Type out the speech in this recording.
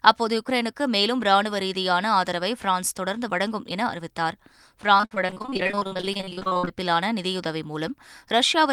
அப்போது உக்ரைனுக்கு மேலும் ராணுவ ரீதியான ஆதரவை பிரான்ஸ் தொடர்ந்து வழங்கும் என அறிவித்தார் பிரான்ஸ் வழங்கும் வழங்கும் இருநூறு மில்லியன் யூரோ மதிப்பிலான நிதியுதவி மூலம் ரஷ்யாவிற்கு